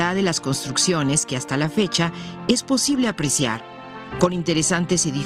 de las construcciones que hasta la fecha es posible apreciar, con interesantes